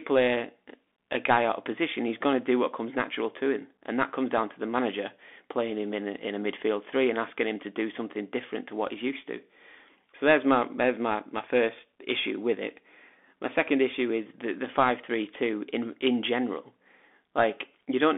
play a guy out of position, he's going to do what comes natural to him, and that comes down to the manager playing him in a, in a midfield three and asking him to do something different to what he's used to. So there's my there's my, my first issue with it. My second issue is the the five three two in in general. Like you don't